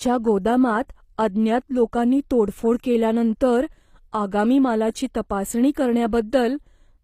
गोदामात अज्ञात लोकांनी तोडफोड केल्यानंतर आगामी मालाची तपासणी करण्याबद्दल